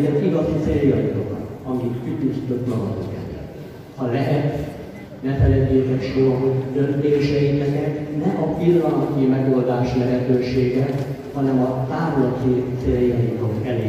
igazi céljaitokat, amit magatok magatokat. Ha lehet, ne felejtjétek soha, hogy döntéseiteket ne a pillanatnyi megoldás lehetősége, hanem a távlati céljaitok